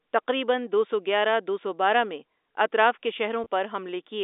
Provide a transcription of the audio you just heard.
تقریبًا دو سو گیارہ دو سو بارہ میں اطراف کے شہروں پر حملے کئے